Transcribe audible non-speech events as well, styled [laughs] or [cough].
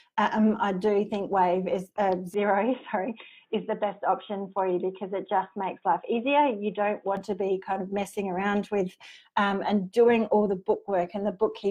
um, I do think Wave is uh, Xero, [laughs] sorry, is the best option for you because it just makes life easier. You don't want to be kind of messing around with um, and doing all the bookwork and the bookkeeping